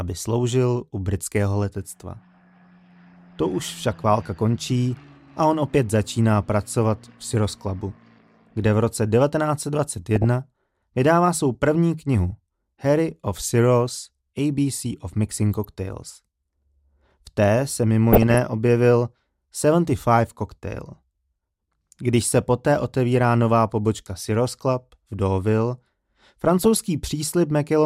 aby sloužil u britského letectva. To už však válka končí a on opět začíná pracovat v Syros Clubu, kde v roce 1921 vydává svou první knihu Harry of Syros ABC of Mixing Cocktails. V té se mimo jiné objevil 75 Cocktail – když se poté otevírá nová pobočka Syros Club v Deauville, francouzský příslib McElona